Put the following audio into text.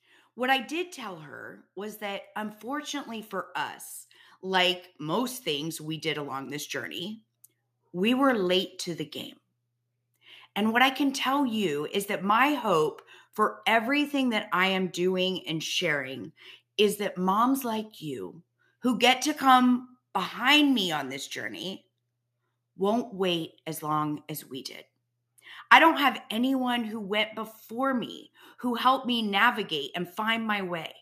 What I did tell her was that unfortunately for us, like most things we did along this journey, we were late to the game. And what I can tell you is that my hope for everything that I am doing and sharing is that moms like you who get to come behind me on this journey won't wait as long as we did. I don't have anyone who went before me who helped me navigate and find my way.